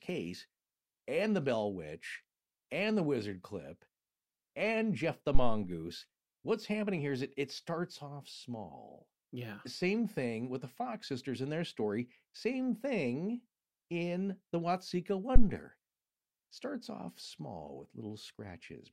case, and the Bell Witch, and the Wizard Clip, and Jeff the Mongoose. What's happening here is it, it starts off small. Yeah. Same thing with the Fox sisters in their story. Same thing in the Watseka Wonder. Starts off small with little scratches.